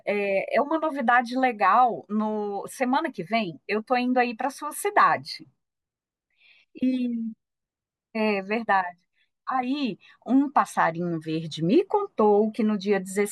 é, é uma novidade legal. No semana que vem, eu tô indo aí para sua cidade. E é verdade. Aí, um passarinho verde me contou que no dia 16